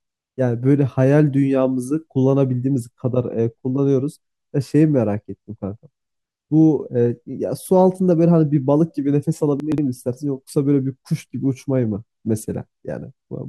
Yani böyle hayal dünyamızı kullanabildiğimiz kadar e, kullanıyoruz. Ya şeyi merak ettim kanka. Bu e, ya su altında böyle hani bir balık gibi nefes alabilmeyi mi istersin yoksa böyle bir kuş gibi uçmayı mı mesela? Yani bu,